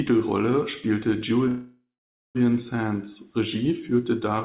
Titelrolle spielte Julian Sands, Regie führte Dario